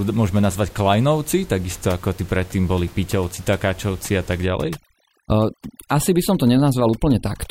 môžeme nazvať Klajnovci, takisto ako tí predtým boli Piťovci, Takáčovci a tak ďalej? Asi by som to nenazval úplne takto,